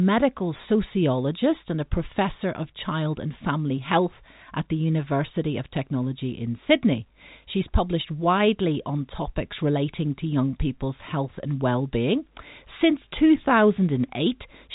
medical sociologist and a professor of child and family health at the University of Technology in Sydney. She's published widely on topics relating to young people's health and well-being. Since 2008,